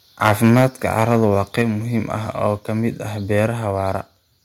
Caafimaadka carradu waa qayb muhiim ah oo ka mid ah beeraha waara.